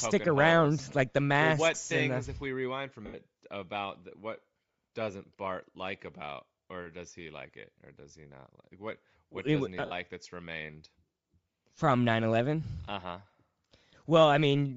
stick around? Like the masks. Well, what things, the... if we rewind from it, about the, what doesn't Bart like about, or does he like it, or does he not like? What what doesn't he uh, like that's remained from 9/11? Uh huh. Well, I mean,